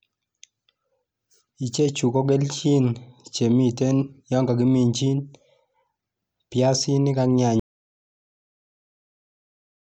Kelchin ochon chemi ineminjin